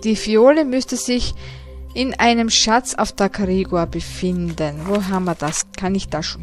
Die Fiole müsste sich in einem Schatz auf der Carigua befinden. Wo haben wir das Kann ich da schon